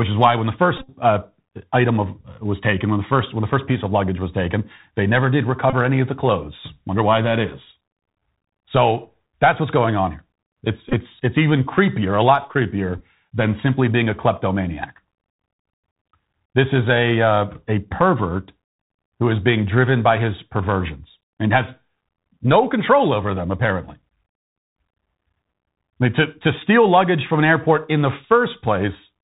which is why when the first uh, item of, was taken, when the first when the first piece of luggage was taken, they never did recover any of the clothes. Wonder why that is. So that's what's going on here. It's it's it's even creepier, a lot creepier than simply being a kleptomaniac. This is a uh, a pervert who is being driven by his perversions and has no control over them apparently. I mean, to, to steal luggage from an airport in the first place